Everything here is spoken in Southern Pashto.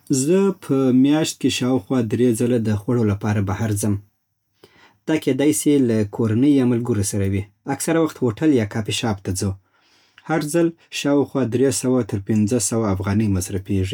زه په میاشت کې شاوخوا درې ځله د خوړو لپاره بهر ځم. دا کیدای سي له کورنۍ یا ملګرو سره وي. اکثره وخت هوټل یا کافي شاپ ته ځو. هر ځل شاوخوا درې سوه تر پنځه سوه افغانۍ مصرفېږي.